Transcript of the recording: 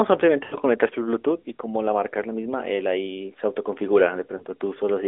simplemente conectas por Bluetooth y como la marca es la misma, él ahí se autoconfigura. De pronto tú solo